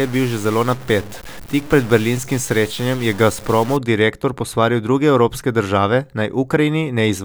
je bil že zelo napet, tik pred berlinskim srečanjem je Gazpromov direktor posvaril druge evropske države, naj Ukrajini ne